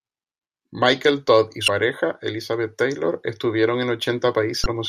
Michael Todd y su pareja Elizabeth Taylor estuvieron en ochenta países